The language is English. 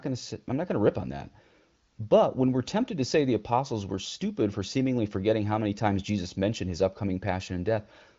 going to I'm not going to rip on that. But when we're tempted to say the apostles were stupid for seemingly forgetting how many times Jesus mentioned his upcoming passion and death,